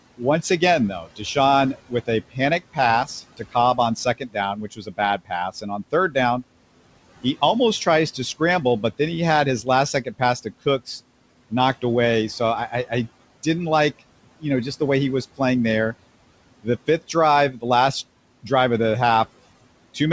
Once again, though, Deshaun with a panic pass to Cobb on second down, which was a bad pass. And on third down, he almost tries to scramble, but then he had his last second pass to Cooks knocked away. So I, I didn't like, you know, just the way he was playing there. The fifth drive, the last drive of the half, two